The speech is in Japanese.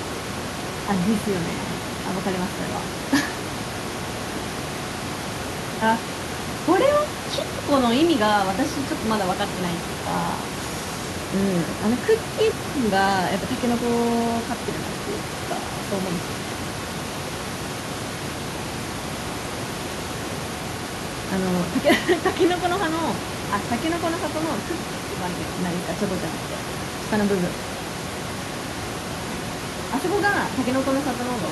あ、ですよね。あ、わかります、それは。あ、これはキノコの意味が私ちょっとまだ分かってないっていうか、うん、あのクッキー部分がやっぱタケノコを飼ってるなっていうか、そう思うんですよね。あの、たけ、たけのこの葉の、あ、たけのこの里のクッキーもあるじゃないですか、チョコじゃなくて、下の部分。はいあそこがたけのこの里の方が